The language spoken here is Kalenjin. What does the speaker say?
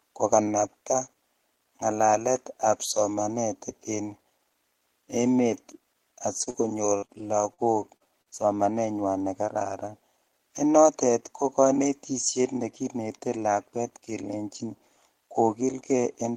koganapta ngalalet ab somaneet en emeet asigonyoor lagook somaneetnywaan negararan, ne noteet koganetisyeet neginete lakweet kelenchin kogilgee en